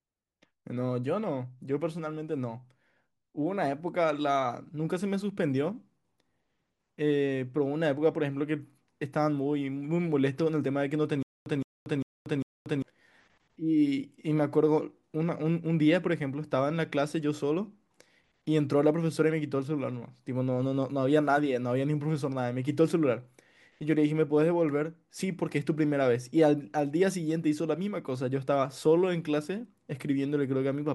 No, yo no. Yo personalmente no. Hubo una época, la... nunca se me suspendió, eh, pero hubo una época, por ejemplo, que estaban muy, muy molestos con el tema de que no tenías Y, y me acuerdo, una- un, un día, por ejemplo, estaba en la clase yo solo Y entró la profesora y me quitó el celular nomás. Tipo, no, no, no, no había nadie, no había ni un profesor, nadie. Me quitó el celular. Y yo le dije, ¿me puedes devolver? Sí, porque es tu primera vez. Y al, al día siguiente hizo la misma cosa. Yo estaba solo en clase, escribiéndole creo que a mi